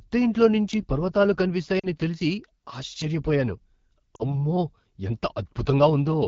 అద్దె ఇంట్లోంచి పర్వతాలు కనిపిస్తాయని తెలిసి ఆశ్చర్యపోయాను. అమ్మో! ఎంత అద్భుతంగా ఉందో.